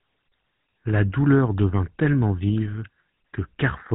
La douleur devint tellement vive que Carfor